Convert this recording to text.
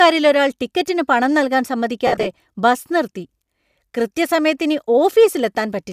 ഒരാൾ ടിക്കറ്റിന് പണം നൽകാൻ സമ്മതിക്കാതെ ബസ് നിർത്തി, കൃത്യസമയത്ത് ഇനി ഓഫീസിൽ എത്താന്‍ പറ്റില്ല.